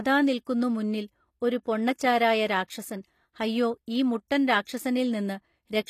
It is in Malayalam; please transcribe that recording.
അതാ നിൽക്കുന്നു മുന്നിൽ ഒരു പൊണ്ണച്ചാരായ രാക്ഷസൻ ഹയ്യോ ഈ മുട്ടൻ രാക്ഷസനിൽനിന്ന്